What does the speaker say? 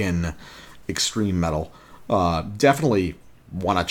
extreme metal. Uh, definitely want to